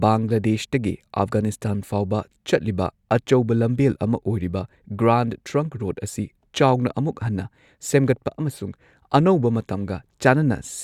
ꯕꯪꯒ꯭ꯂꯥꯗꯦꯁꯇꯒꯤ ꯑꯐꯒꯥꯅꯤꯁꯇꯥꯟ ꯐꯥꯎꯕ ꯆꯠꯂꯤꯕ ꯑꯆꯧꯕ ꯂꯝꯕꯦꯜ ꯑꯃ ꯑꯣꯏꯔꯤꯕ ꯒ꯭ꯔꯥꯟꯗ ꯇ꯭ꯔꯪꯛ ꯔꯣꯗ ꯑꯁꯤ ꯆꯥꯎꯅ ꯑꯃꯨꯛ ꯍꯟꯅ ꯁꯦꯝꯒꯠꯄ ꯑꯃꯁꯨꯡ ꯑꯅꯧꯕ ꯃꯇꯝꯒ ꯆꯥꯅꯅ